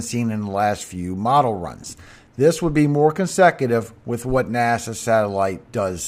seeing in the last few model runs. This would be more consecutive with what NASA's satellite does